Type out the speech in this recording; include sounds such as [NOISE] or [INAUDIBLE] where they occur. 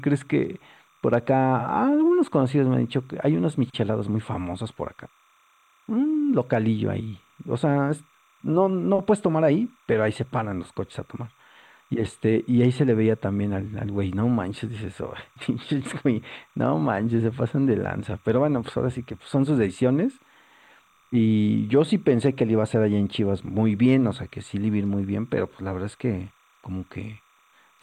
crees que por acá? ah, algunos conocidos me han dicho que hay unas micheladas muy famosas por acá un localillo ahí. O sea, es- no, no puedes tomar ahí, pero ahí se paran los coches a tomar. Y este, y ahí se le veía también al, al güey, no manches, dices, "Oh, [LAUGHS] pinches güey, no manches, se pasan de lanza. Pero bueno, pues ahora sí que pues, son sus decisiones. Y yo sí pensé que le iba a hacer allá en Chivas muy bien, o sea que sí le iba a ir muy bien, pero pues la verdad es que como que